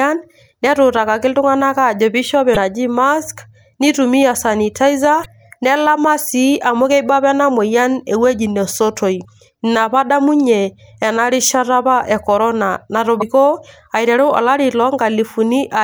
netuutakaki iltung'anak ajoki pishop naji mask ,nitumia sanitizer ,nelama si amu keiba apa ena moyian ewueji nesotoi. Ina apa adamunye enarishata apa ekorona natobiko olari lonkalifuni